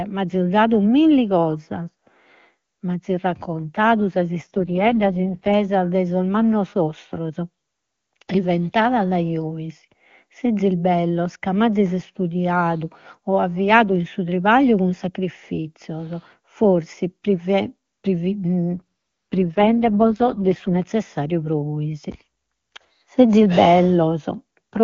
m'azis dadu milli cosas, m'azis raccontadu sas intesas dae sos mannos vostros inventadas dae 'ois. Sezis bellos ca m'azis istudiadu o avviadu in su tribagliu cun sacrifizios, forsi privendebos de su nezzessariu pro 'ois. Sezis bellos pro